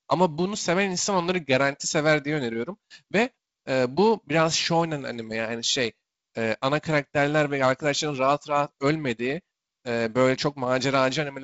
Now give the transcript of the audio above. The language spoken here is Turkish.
Ama bunu seven insan onları garanti sever diye öneriyorum. Ve e, bu biraz shonen anime yani şey e, ana karakterler ve arkadaşların rahat rahat ölmediği e, böyle çok maceracı animelere